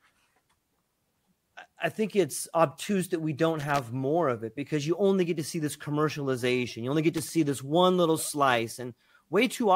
I think it's obtuse that we don't have more of it because you only get to see this commercialization. You only get to see this one little slice, and way too